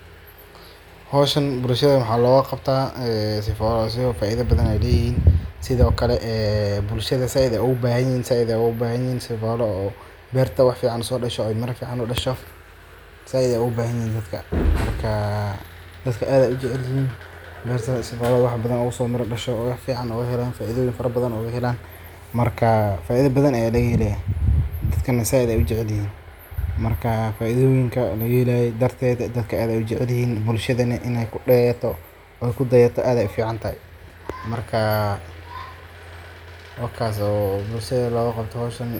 Howshu waxay leedahay faa’iidooyin badan oo muhiim ah bulshada dhexdeeda. Marka dadku si wadajir ah uga qeyb qaataan hawlaha bulshada, waxa ay kordhisaa is-dhexgalka iyo wadajirka, taasoo keenta nabad iyo isfahan. Sidoo kale, howshu waxay bulshada ka caawisaa horumarka, iyadoo si wadajir ah loo xallin karo dhibaatooyinka jira, lana hirgelin karo horumar waara. Intaa waxaa dheer, dadku waxay helaan fursado ay ku horumariyaan xirfadahooda, ku dhisaan kalsoonida naftooda, iyo inay dareemaan inay yihiin qayb muhiim ah oo ka tirsan bulshada. Marka la eego